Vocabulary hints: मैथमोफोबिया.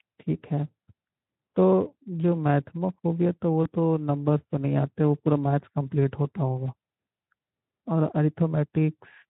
ठीक है तो जो मैथमोफोबिया तो वो तो नंबर्स तो नहीं आते वो पूरा मैथ्स कंप्लीट होता होगा और अरिथमेटिक्स